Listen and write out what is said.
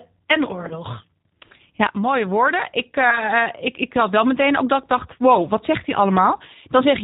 en oorlog. Ja, mooie woorden. Ik, eh, eh, ik, ik had wel meteen ook dat ik dacht, wow, wat zegt hij allemaal? Dan zeg